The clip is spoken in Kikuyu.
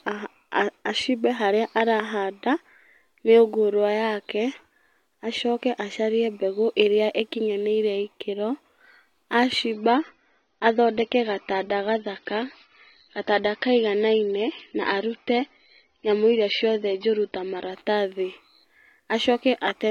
acimbe harĩa arahanda, mĩũngũrwa yake. Acoke acarie mbegũ ĩrĩa ĩkinyanĩire ikĩro, acimba, athondeke gatanda gathaka, gatanda kaiganaine, na arute nyamũ iria ciothe njũru, ta maratathi. Acoke ateme